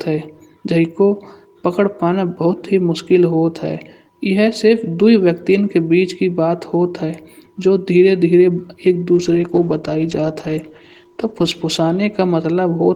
है। जय को पकड़ पाना बहुत ही मुश्किल होत है। जय सिर्फ दो व्यक्तियाँ के बीच की बात होत है। जो धीरे-धीरे एक दूसरे को बताई जात है। तो फुसफुसाने का मतलब होत